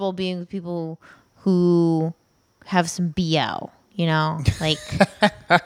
being with people who have some bo. You know, like